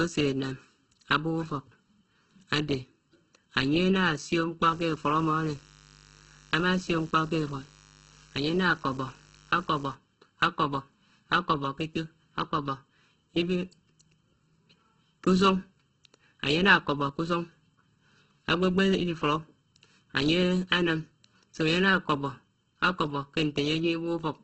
ásè nàm ábub ufók ádè, ányè ànà sió kè éfud ámò ádè, ámásiò mkpò kè éfud, ányè nà kòkpó, ákòkpó, ákòkpó, ákòkpò kè éfò, ákòkpó even, kè usung, ányè ànà kòkpò k’usung ányè ánd ákòkpó k’usung, ágwò ákpèyèm ádifudó, ányè ànàm so ènyè ànà ákòkpò, ákòkpó kè ntè ányè áyèm ibub ufòk,